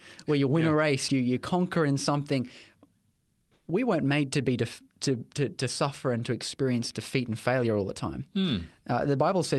Where you win yeah. a race, you, you conquer in something we weren't made to be def- to, to, to, suffer and to experience defeat and failure all the time. Hmm. Uh, the Bible says